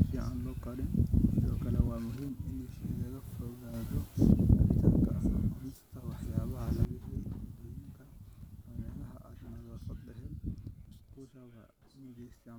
hilibka, in laga fogaado wax yaabaha nadafad leheen,